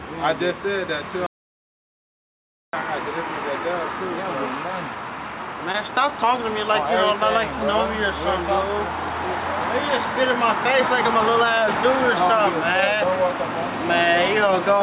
I just said that too. I'm get this nigga done too. Yeah, so. Man, stop talking to me like oh, you're not like know me or something. Bro. You just spit in my face like I'm a little ass dude or something, man. Man, you all going